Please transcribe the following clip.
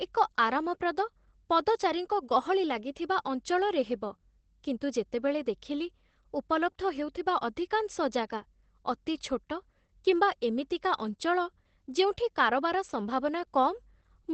ଏକ ଆରାମପ୍ରଦ, ପଦଚାରୀଙ୍କ ଗହଳି ଲାଗିଥିବା ଅଞ୍ଚଳରେ ହେବ, କିନ୍ତୁ ଯେତେବେଳେ ଦେଖିଲି ଉପଲବ୍ଧ ହେଉଥିବା ଅଧିକାଂଶ ଜାଗା ଅତି ଛୋଟ କିମ୍ବା ଏମିତିକା ଅଞ୍ଚଳ ଯେଉଁଠି କାରବାର ସମ୍ଭାବନା କମ୍,